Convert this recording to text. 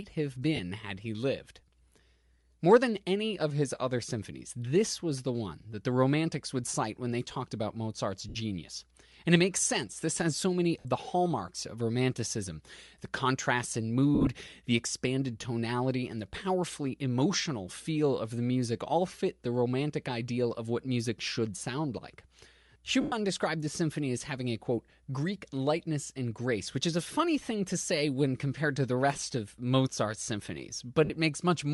have been had he lived. More than any of his other symphonies, this was the one that the Romantics would cite when they talked about Mozart's genius. And it makes sense. This has so many of the hallmarks of Romanticism the contrasts in mood, the expanded tonality, and the powerfully emotional feel of the music all fit the Romantic ideal of what music should sound like. Schumann described the symphony as having a quote, Greek lightness and grace, which is a funny thing to say when compared to the rest of Mozart's symphonies, but it makes much